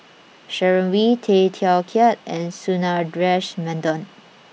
Sharon Wee Tay Teow Kiat and Sundaresh Menon